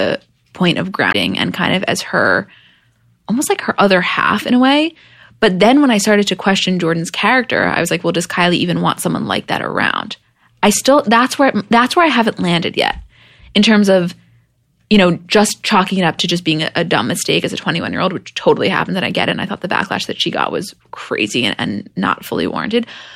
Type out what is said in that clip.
the point of grounding and kind of as her almost like her other half in a way. But then when I started to question Jordan's character, I was like, well, does Kylie even want someone like that around? I still that's where that's where I haven't landed yet in terms of you know just chalking it up to just being a, a dumb mistake as a 21 year old, which totally happened and I get it. And I thought the backlash that she got was crazy and, and not fully warranted.